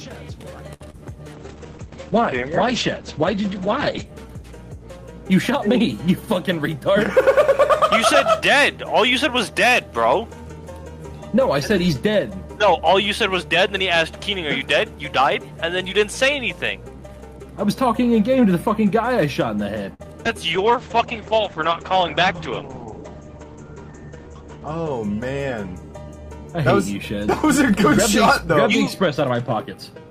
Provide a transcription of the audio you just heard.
Why? Gamer? Why Shads? Why did you? Why? You shot me. You fucking retard. you said dead. All you said was dead, bro. No, I said he's dead. No, all you said was dead. And then he asked Keening, "Are you dead? You died?" And then you didn't say anything. I was talking in game to the fucking guy I shot in the head. That's your fucking fault for not calling back to him. Oh, oh man. I that was, you, Shed. That was a good grab shot, the, though. Grab you... the express out of my pockets.